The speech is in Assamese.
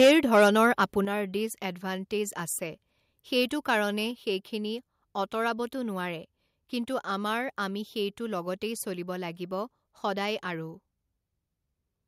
ঢেৰ ধৰণৰ আপোনাৰ ডিজএডভান্টেজ আছে সেইটো কাৰণে সেইখিনি অঁতৰাবতো নোৱাৰে কিন্তু আমাৰ আমি সেইটো লগতেই চলিব লাগিব সদায় আৰু